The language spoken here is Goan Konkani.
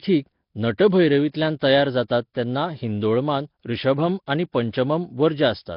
देखीक, नटभैरवींतल्यान तयार जातात तेन्ना हिंदोळमांत ऋषभम आनी पंचमम वर्ज्य आसतात.